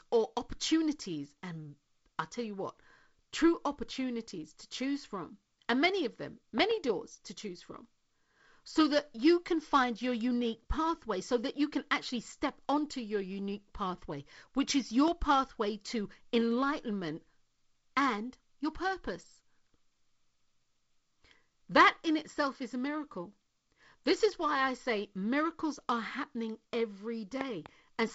or opportunities. And I'll tell you what, true opportunities to choose from, and many of them, many doors to choose from so that you can find your unique pathway, so that you can actually step onto your unique pathway, which is your pathway to enlightenment and your purpose. That in itself is a miracle. This is why I say miracles are happening every day. And